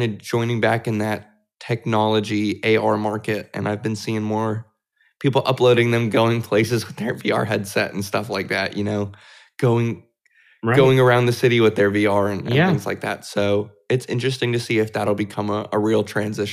of joining back in that technology AR market. And I've been seeing more people uploading them going places with their VR headset and stuff like that, you know, going right. going around the city with their VR and, and yeah. things like that. So it's interesting to see if that'll become a, a real transition